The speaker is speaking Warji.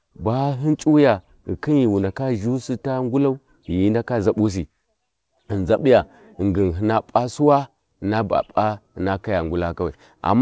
﻿Bahin c'uwuya ghikhin ghiwu ndaka zhusi fa ngulau ghi hi ndaka ʒabusi hin ʒaɓɓiya ghingin hina p’a suwa hina ba p’a hina khiya ngula kawai amma